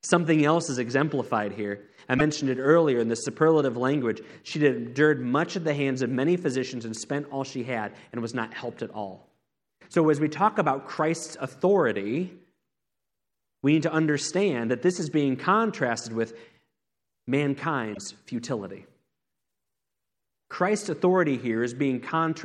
something else is exemplified here. I mentioned it earlier in the superlative language. She endured much at the hands of many physicians and spent all she had and was not helped at all. So, as we talk about Christ's authority, we need to understand that this is being contrasted with mankind's futility. Christ's authority here is being contrasted